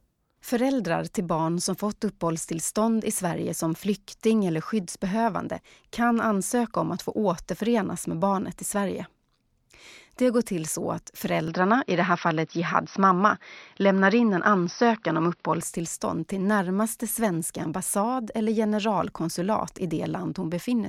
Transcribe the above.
Föräldrar till barn som fått uppehållstillstånd i Sverige som flykting eller skyddsbehövande kan ansöka om att få återförenas med barnet i Sverige. Det går till så att föräldrarna, i det här fallet Jihads mamma, lämnar in en ansökan om uppehållstillstånd till närmaste svenska ambassad eller generalkonsulat i det land hon befinner